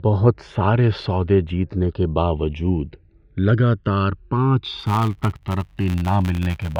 بہت سارے سودے جیتنے کے باوجود لگاتار پانچ سال تک ترقی نہ ملنے کے